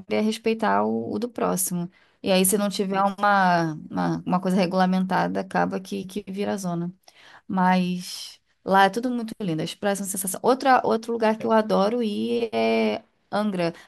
a respeitar o, o do próximo. E aí, se não tiver uma, uma, uma coisa regulamentada, acaba que, que vira zona. Mas lá é tudo muito lindo, as praias são sensação. Outra, outro lugar que eu adoro ir é Angra.